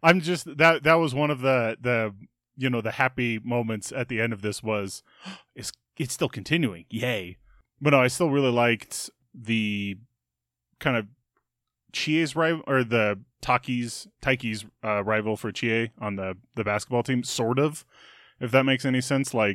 I'm just, that, that was one of the, the, you know, the happy moments at the end of this was, it's, it's still continuing. Yay. But no, I still really liked the kind of Chie's rival or the Taki's Taiki's uh, rival for Chie on the the basketball team, sort of. If that makes any sense, like